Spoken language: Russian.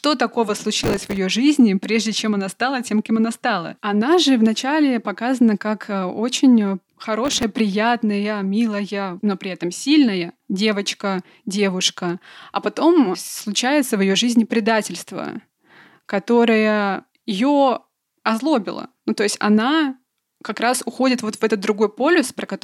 что такого случилось в ее жизни, прежде чем она стала тем, кем она стала? Она же вначале показана как э, очень хорошая, приятная, милая, но при этом сильная девочка, девушка. А потом случается в ее жизни предательство, которое ее озлобило. Ну, то есть она как раз уходит вот в этот другой полюс, про который